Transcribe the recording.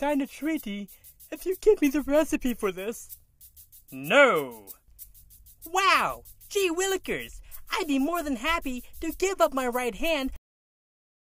sign a treaty if you give me the recipe for this. No! Wow! Gee willikers! I'd be more than happy to give up my right hand